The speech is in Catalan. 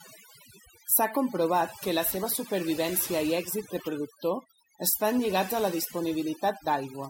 S'ha comprovat que la seva supervivència i èxit reproductor estan lligats a la disponibilitat d'aigua.